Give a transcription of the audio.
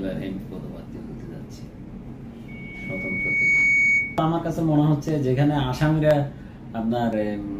এবার এমপি পদপ্রার্থী হতে যাচ্ছি স্বতন্ত্র থেকে আমার কাছে মনে হচ্ছে যেখানে আসামিরা আপনার